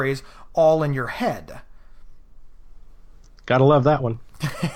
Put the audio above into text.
phrase, all in your head. Gotta love that one.